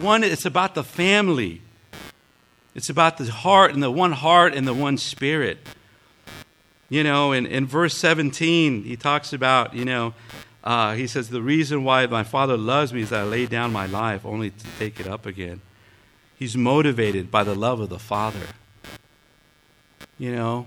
one, it's about the family. It's about the heart and the one heart and the one spirit. You know, in, in verse 17, he talks about, you know, uh, he says, The reason why my father loves me is that I lay down my life only to take it up again. He's motivated by the love of the father. You know,